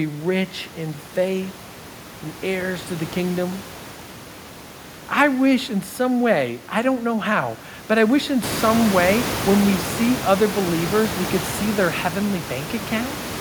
rich in faith and heirs to the kingdom. I wish in some way, I don't know how, but I wish in some way when we see other believers, we could see their heavenly bank account.